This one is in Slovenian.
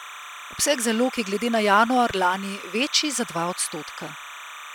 Obseg zalog je glede na januar lani večji za dva odstotka.